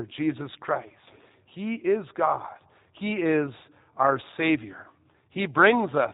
Jesus Christ. He is God, He is our Savior. He brings us